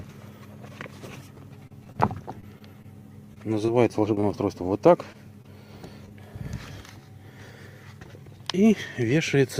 Называется волшебное устройство вот так. и вешается